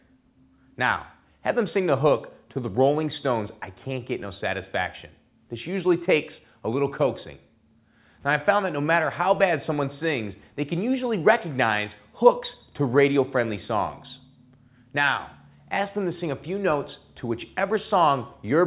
Now, have them sing the hook to the Rolling Stones' I Can't Get No Satisfaction. This usually takes a little coaxing. Now, I found that no matter how bad someone sings, they can usually recognize hooks to radio-friendly songs. Now, Ask them to sing a few notes to whichever song your